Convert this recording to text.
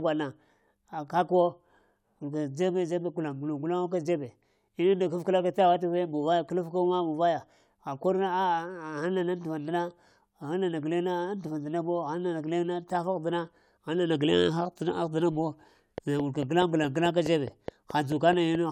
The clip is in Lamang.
gwaɗ na? Ha kakwo wuka dzebe-dzeb ka guluŋ guluŋ ka dzebe inun-nda kəfklaka tə watəre muvaya kəlafka ma, muvaya ha korna a'a ah-aghaŋ-aghaŋ nana aŋtəva ndəna, aghaŋ nana guləŋna aŋ təva ndəna bew, aghaŋ nana gəleŋ na taf'ahdna, aghaŋ nana gateŋ ah-ah-dna bew, ah wurka glaŋ-glan-glaŋ. Ka dzebe ha dzuka nayuna,